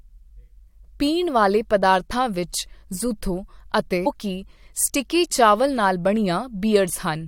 ਪੀਣ ਵਾਲੇ ਪਦਾਰਥਾਂ ਵਿੱਚ ਜ਼ੁਥੋ ਅਤੇ ਕਿ ਸਟਿੱਕੀ ਚਾਵਲ ਨਾਲ ਬਣੀਆਂ ਬੀਅਰਜ਼ ਹਨ।